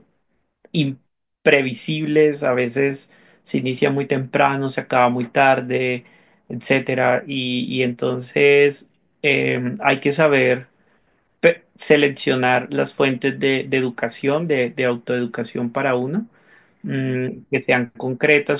imprevisibles, a veces se inicia muy temprano, se acaba muy tarde, etcétera. Y, y entonces eh, hay que saber pe- seleccionar las fuentes de, de educación, de, de autoeducación para uno, mm, que sean concretas,